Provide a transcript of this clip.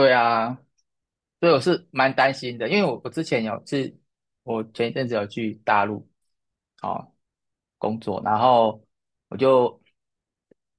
对啊，所以我是蛮担心的，因为我我之前有是，我前一阵子有去大陆哦工作，然后我就